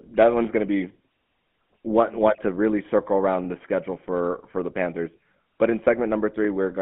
that one's going to be one one to really circle around the schedule for for the Panthers. But in segment number 3 we're